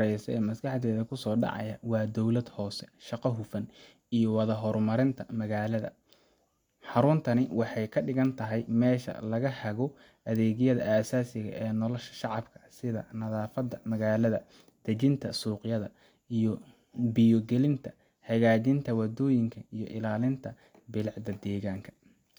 horreeya ee maskaxda ku soo dhacaya waa dowlad hoose shaqo hufan ka wadda horumarinta magaalada. Xaruntani waxay ka dhigan tahay meesha laga hago adeegyada aasaasiga ah ee nolosha shacabka sida nadaafadda magaalada, dejinta suuqyada, biyo gelinta, hagaajinta waddooyinka, iyo ilaalinta bilicda deegaanka.